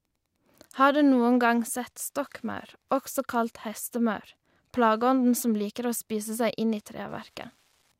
Har du noen gang sett stokkmaur, også kalt hestemaur, plageånden som liker å spise seg inn i treverket?